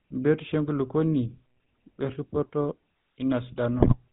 embiotishu enkulukuoni we rripoto ina sidano